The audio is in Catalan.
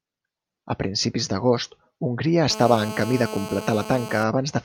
A principis d'agost, Hongria estava en camí de completar la tanca abans de